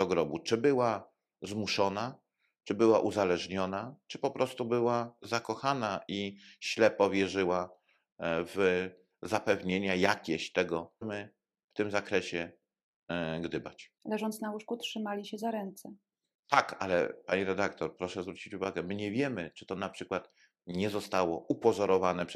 do grobu. Czy była zmuszona, czy była uzależniona, czy po prostu była zakochana i ślepo wierzyła e, w zapewnienia jakieś tego możemy w tym zakresie e, gdybać. Leżąc na łóżku, trzymali się za ręce. Tak, ale pani redaktor, proszę zwrócić uwagę, my nie wiemy, czy to na przykład nie zostało upozorowane przez